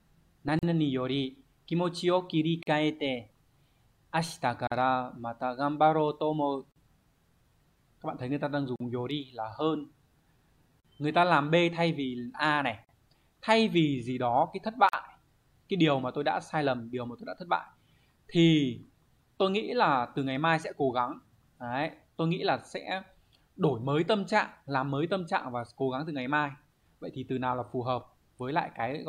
nani ni yori kimochi o các bạn thấy người ta đang dùng dồ đi là hơn người ta làm b thay vì a này thay vì gì đó cái thất bại cái điều mà tôi đã sai lầm điều mà tôi đã thất bại thì tôi nghĩ là từ ngày mai sẽ cố gắng đấy tôi nghĩ là sẽ đổi mới tâm trạng làm mới tâm trạng và cố gắng từ ngày mai vậy thì từ nào là phù hợp với lại cái